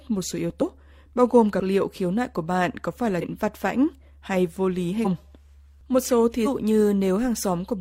một số yếu tố, bao gồm cả liệu khiếu nại của bạn có phải là chuyện vặt vãnh hay vô lý hay không. Một số thí dụ như nếu hàng xóm của